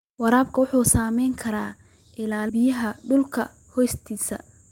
Waraabka wuxuu saameyn karaa ilaha biyaha dhulka hoostiisa.